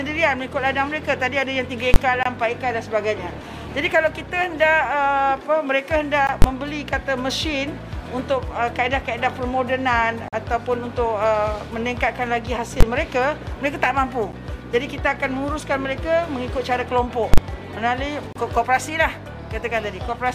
bersendirian mengikut ladang mereka. Tadi ada yang 3 ekar, 4 lah, ekar dan sebagainya. Jadi kalau kita hendak uh, apa mereka hendak membeli kata mesin untuk uh, kaedah-kaedah permodernan ataupun untuk uh, meningkatkan lagi hasil mereka, mereka tak mampu. Jadi kita akan menguruskan mereka mengikut cara kelompok. Melalui ko- kooperasi lah, katakan tadi. koperasi.